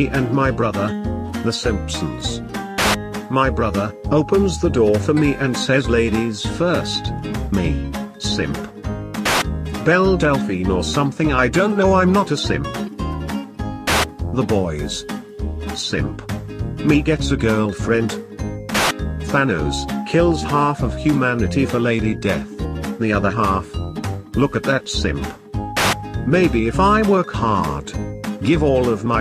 and my brother the Simpsons. My brother opens the door for me and says ladies first. Me. Simp. Belle Delphine or something I don't know I'm not a simp. The boys. Simp. Me gets a girlfriend. Thanos kills half of humanity for Lady Death. The other half. Look at that simp. Maybe if I work hard. Give all of my